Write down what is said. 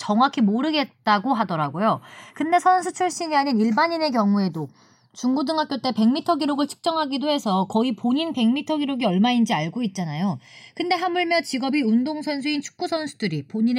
정확히 모르겠다고 하더라고요. 근데 선수 출신이 아닌 일반인의 경우에도 중고등학교 때 100m 기록을 측정하기도 해서 거의 본인 100m 기록이 얼마인지 알고 있잖아요. 근데 하물며 직업이 운동선수인 축구선수들이 본인의